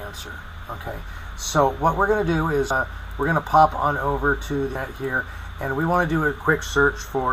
answer. Okay, so what we're going to do is uh, we're going to pop on over to the internet here, and we want to do a quick search for